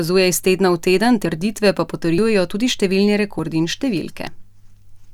dokazuje iz tedna v teden, trditve pa potrjujejo tudi številni rekordi in številke.